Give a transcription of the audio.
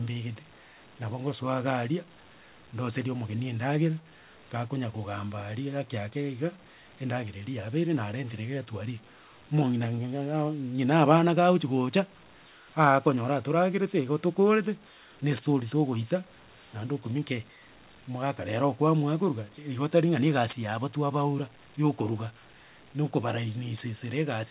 mbegete, nabo ngosoa iga aria, ndoserie omogeni endagera, gakonya kogamba aria iga ake ake iga, endagera eria yabeire narentire iga iga twarire. Omong'ina ng'ing'ang'ao ng'ina abana gagochi gocha, aakonyora toragerete, igo tokorete, na estori togoita, naende okumia kei, omogaka rero kwaamua koruga, igo ng'a tari na egasi yabo twabaura ya okoruga, noko barainisesere egasi